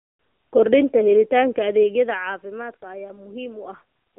Kordhinta helitaanka adeegyada caafimaadka ayaa muhiim u ah